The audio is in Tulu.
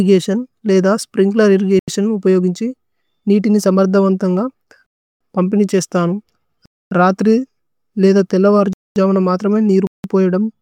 ഇര്രിഗതിഓന്, ലേധ സ്പ്രിന്ക്ലേര് ഇര്രിഗതിഓന് ഉപയോഗിന് ഛദമ്, നിതി നി സമരധാന് തന്ഗ പമ്പിനി ഛശ്ഥാനു। രഥ്രി, ലേധ തേല്ലവര് ജവനു മത്രമേ നിരുപയോഗിന്